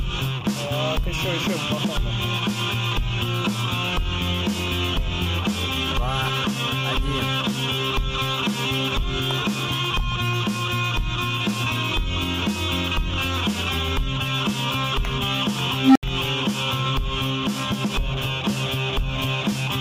еще, еще. Два, один.